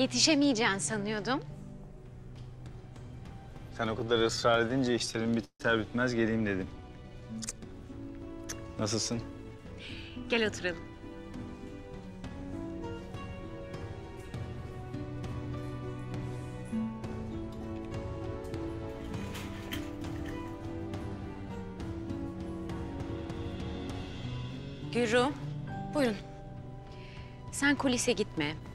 Yetişemeyeceğini sanıyordum. Sen o kadar ısrar edince işlerim biter bitmez geleyim dedim. Nasılsın? Gel oturalım. Gürru, buyurun. Sen kulise gitme,